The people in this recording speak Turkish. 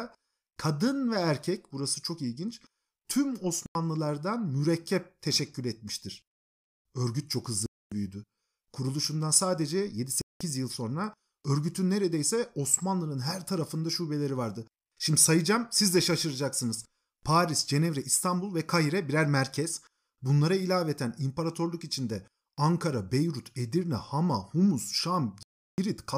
kadın ve erkek, burası çok ilginç, tüm Osmanlılardan mürekkep teşekkül etmiştir. Örgüt çok hızlı büyüdü. Kuruluşundan sadece 7-8 yıl sonra örgütün neredeyse Osmanlı'nın her tarafında şubeleri vardı. Şimdi sayacağım siz de şaşıracaksınız. Paris, Cenevre, İstanbul ve Kahire birer merkez. Bunlara ilaveten imparatorluk içinde Ankara, Beyrut, Edirne, Hama, Humus, Şam, Girit,